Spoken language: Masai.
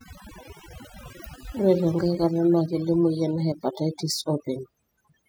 ore tenkae kata na kelo emoyian e hepatitis openy.